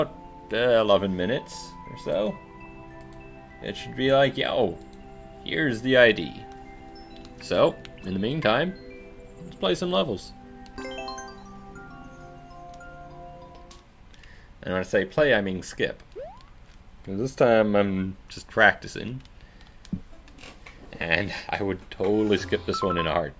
uh, 11 minutes or so. It should be like, "Yo, here's the ID. So, in the meantime, let's play some levels. And when I say play, I mean skip. this time I'm just practicing. And I would totally skip this one in a heartbeat.